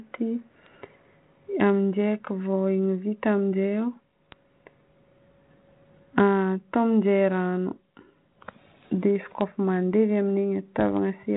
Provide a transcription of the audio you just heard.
BANGA vita amin-dreo, atao aminjay rano. Dia izy ko efa mandevy amin'igny ataovagna sira,